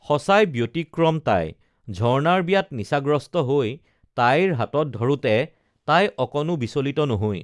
সঁচাই ব্যতিক্ৰম তাই ঝৰ্ণাৰ বিয়াত নিচাগ্ৰস্ত হৈ তাইৰ হাতত ধৰোঁতে তাই অকণো বিচলিত নহৈ